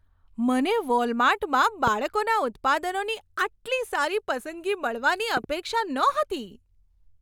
મને વોલમાર્ટમાં બાળકોના ઉત્પાદનોની આટલી સારી પસંદગી મળવાની અપેક્ષા નહોતી.